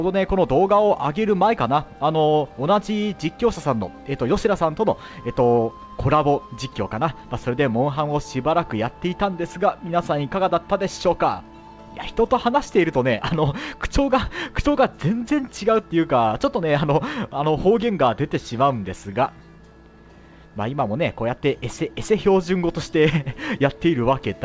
うどね、この動画を上げる前かな、あの同じ実況者さんの、えっ、と、吉田さんとの、えっ、と、コラボ実況かな、まあ、それでモンハンをしばらくやっていたんですが、皆さんいかがだったでしょうかいや、人と話しているとね、あの、口調が、口調が全然違うっていうか、ちょっとね、あの、あの方言が出てしまうんですが、まあ今もね、こうやってエセ、エセ標準語として やっているわけだ